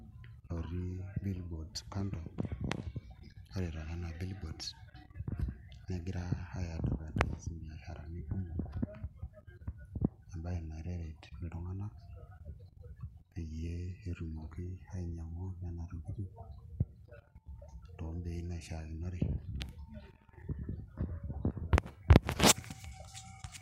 lotii bilboards kando ore toonena bilboards negirai aiadvertise imbiasharani kumok emnaye naitaret iltung'anak peyie etumoki ainyiang'u nena tokitin toombeii naishiakinore.